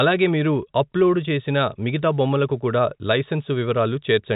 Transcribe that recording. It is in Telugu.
అలాగే మీరు అప్లోడు చేసిన మిగతా బొమ్మలకు కూడా లైసెన్సు వివరాలు చేర్చండి.